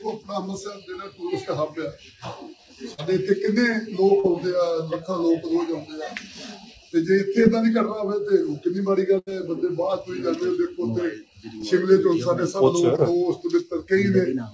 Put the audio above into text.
ਆਪਣਾ ਅੰਮ੍ਰਿਤਸਰ ਜਿਹੜਾ tourist hub ਆ ਸਾਡੇ ਇੱਥੇ ਕਿੰਨੇ ਲੋਕ ਆਉਂਦੇ ਆ ਲੱਖਾਂ ਲੋਕ ਰੋਜ਼ ਆਉਂਦੇ ਆ ਤੇ ਜੇ ਇੱਥੇ ਇਦਾਂ ਨਹੀਂ ਘਟਨਾ ਹੋਵੇ ਤੇ ਕਿੰਨੀ ਮਾੜੀ ਗੱਲ ਹੈ ਬੰਦੇ ਬਾਅਦ ਕੋਈ ਜਾਂਦੇ ਦੇਖੋ ਤੇ ਸ਼ਿਮਲੇ ਤੋਂ ਸਾਡੇ ਸਭ ਲੋਕ ਦੋਸਤ ਮਿੱਤਰ ਕਈ ਨੇ